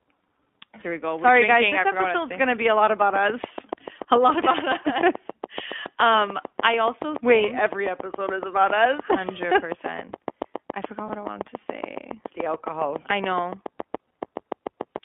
here we go. We're Sorry, drinking. guys. This episode's going to be a lot about us. A lot about us. Um, I also think. Wait, every episode is about us. 100%. I forgot what I wanted to say. It's the alcohol. I know.